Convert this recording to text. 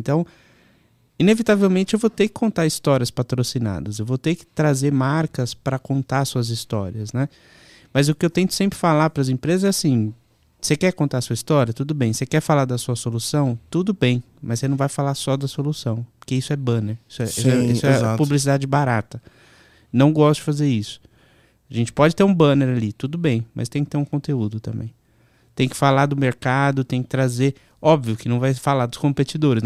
Então, inevitavelmente eu vou ter que contar histórias patrocinadas, eu vou ter que trazer marcas para contar suas histórias, né? Mas o que eu tento sempre falar para as empresas é assim: você quer contar a sua história? Tudo bem. Você quer falar da sua solução? Tudo bem. Mas você não vai falar só da solução, porque isso é banner. Isso é, é Sim, isso é, isso é publicidade barata. Não gosto de fazer isso. A gente pode ter um banner ali, tudo bem, mas tem que ter um conteúdo também. Tem que falar do mercado, tem que trazer. Óbvio que não vai falar dos competidores,